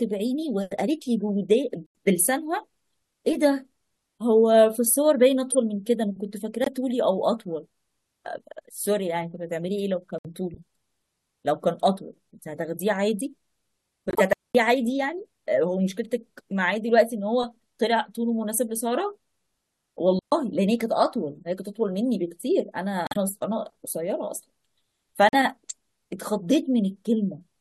بعيني وقالت لي بودا- بلسانها ايه ده هو في الصور باين اطول من كده انا كنت فاكراه طولي او اطول سوري يعني كنت هتعملي ايه لو كان طولي لو كان اطول كنت هتاخديه عادي كنت هتاخديه عادي يعني آه، هو مشكلتك معاه دلوقتي ان هو طلع طوله مناسب لسارة والله لان هي كانت اطول هي كانت اطول مني بكتير انا انا انا قصيره اصلا فانا اتخضيت من الكلمه